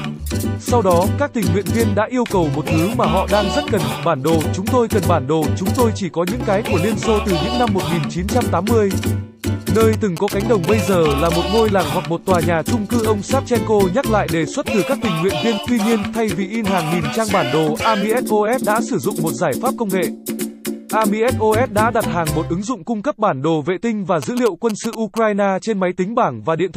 Sau đó, các tình nguyện viên đã yêu cầu một thứ mà họ đang rất cần, bản đồ, chúng tôi cần bản đồ, chúng tôi chỉ có những cái của Liên Xô từ những năm 1980. Nơi từng có cánh đồng bây giờ là một ngôi làng hoặc một tòa nhà chung cư ông Savchenko nhắc lại đề xuất từ các tình nguyện viên. Tuy nhiên, thay vì in hàng nghìn trang bản đồ, AMI đã sử dụng một giải pháp công nghệ. AmiSOS đã đặt hàng một ứng dụng cung cấp bản đồ vệ tinh và dữ liệu quân sự Ukraine trên máy tính bảng và điện